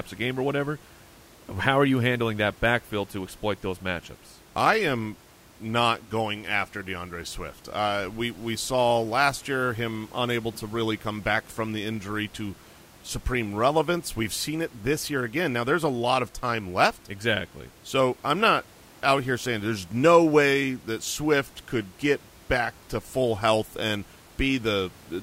a game or whatever how are you handling that backfield to exploit those matchups i am not going after d'andre swift uh, we we saw last year him unable to really come back from the injury to supreme relevance we've seen it this year again now there's a lot of time left exactly so i'm not out here saying there's no way that swift could get back to full health and be the